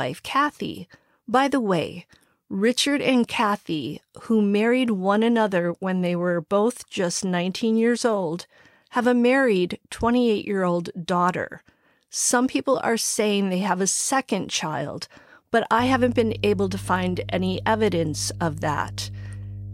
wife Kathy. By the way, Richard and Kathy, who married one another when they were both just 19 years old, have a married 28 year old daughter. Some people are saying they have a second child, but I haven't been able to find any evidence of that.